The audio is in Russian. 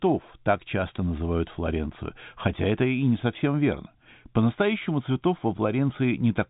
цветов, так часто называют Флоренцию, хотя это и не совсем верно. По-настоящему цветов во Флоренции не так